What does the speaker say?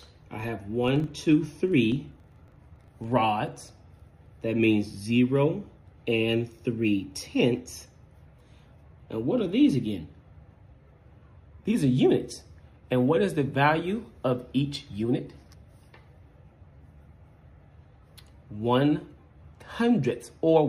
I have one, two, three rods. That means zero and three tenths. And what are these again? These are units. And what is the value of each unit? One hundredth or